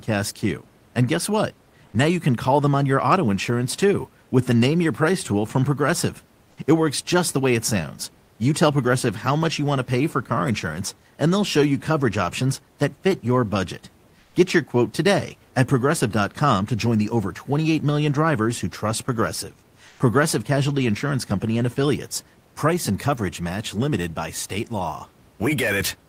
podcast queue. And guess what? Now you can call them on your auto insurance too with the Name Your Price tool from Progressive. It works just the way it sounds you tell Progressive how much you want to pay for car insurance, and they'll show you coverage options that fit your budget. Get your quote today at progressive.com to join the over 28 million drivers who trust Progressive. Progressive Casualty Insurance Company and Affiliates. Price and coverage match limited by state law. We get it.